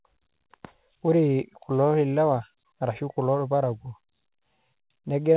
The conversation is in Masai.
Ore kulo lewa ashu kulo parakuo negira